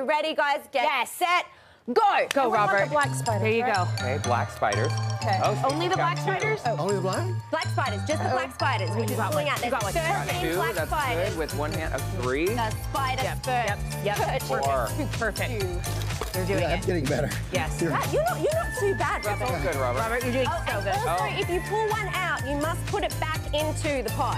ready, guys? Get yes. set. Go! Go, Robert. The black spider. There you right? go. Okay, black spiders. Okay. Oh, Only the black spiders? Oh. Only the black? Black spiders, just the oh. black spiders. we just pulling out. You got one. Two, black that's spiders. good. With one hand, a three. The spider yep. Yep. Yep. Four. Perfect. Perfect. Two. You're doing yeah, it. It's getting better. Yes. You're, yeah, you're, not, you're not too bad, Robert. It's all good, Robert. Robert, you're doing oh, so good. Also, oh. if you pull one out, you must put it back into the pot.